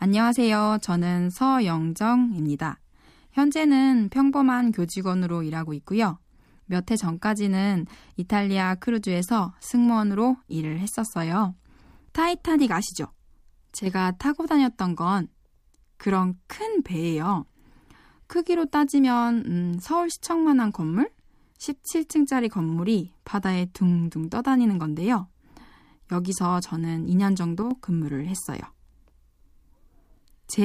안녕하세요. 저는 서영정입니다. 현재는 평범한 교직원으로 일하고 있고요. 몇 해 전까지는 이탈리아 크루즈에서 승무원으로 일을 했었어요. 타이타닉 아시죠? 제가 타고 다녔던 건 그런 큰 배예요. 크기로 따지면 음, 서울시청만한 건물? 17층짜리 건물이 바다에 둥둥 떠다니는 건데요. 여기서 저는 2년 정도 근무를 했어요.